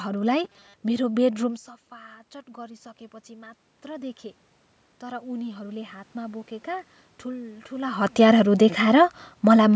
चोरहरूलाई मेरो बेडरुम सफाचट गरिसकेपछि मात्र देखेँ, तर उनीहरूले हातमा बोकेका ठुल्ठुला हतियारहरू देखाएर मलाई